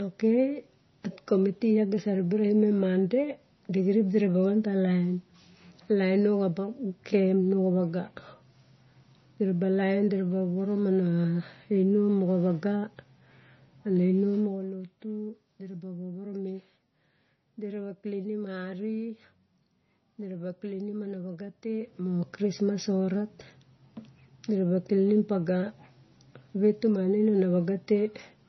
ok a komiti iak ga sa ribe ravimen, monday de xirip dira ba van ta laen, laen nox kem no xa vaga, dira ba laen dira ba voworo ma na inom moxa vaga, ana inom moxa lotu dira ba vovoro me, dira ba klinim ari, mira ba klinim ana vaga te, moxa krismas so rat, mira ba klinim paga, vet tumanim ana vaga te.